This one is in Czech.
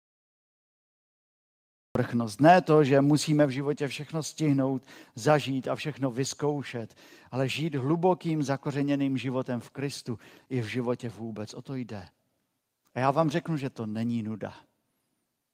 povrchnost, ne to, že musíme v životě všechno stihnout, zažít a všechno vyzkoušet, ale žít hlubokým, zakořeněným životem v Kristu i v životě vůbec. O to jde. A já vám řeknu, že to není nuda.